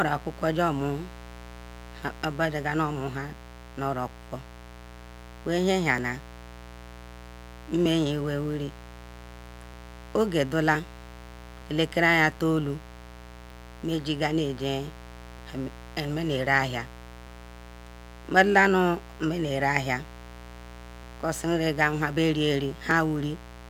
aku ku obo an bagaga nu mo nhan nu oro okuku baya hanna mme hin wiri then ode dola ngam megiga i nu a zenrahan mudola nu hamenara nhan hire